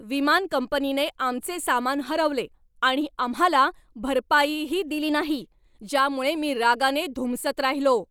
विमान कंपनीने आमचे सामान हरवले आणि आम्हाला भरपाईही दिली नाही, ज्यामुळे मी रागाने धुमसत राहिलो.